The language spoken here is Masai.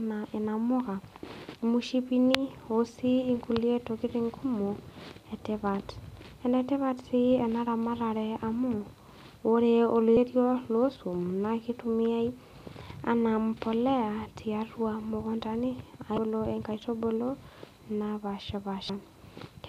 anaa inamuka, imushipini o sii inkulie tokitin kumok e tipat, ene tipat sii ena ramatare amu ore oloirerio loo isuum naa keitumiyai anaa empolea, tiatua imukuntani aitubulunye inkaitubulu naapashipaasha.